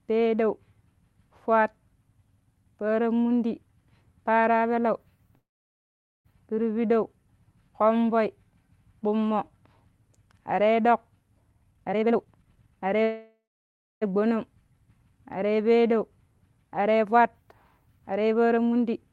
peedau, fwet, peranmundi, parapeleu, pidipidau, komvoi, bummo, araidok, arai pelu, arai gbonong, arai peedeu, araifwet, arai paranmundi,